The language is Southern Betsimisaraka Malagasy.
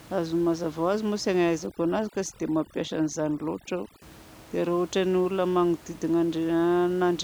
Azony mazava ho azy moa tsy ahaizako anazy tsy dia mampiasa an'izany loatra aho. Dia raha ohatra ny olona manodidina anahy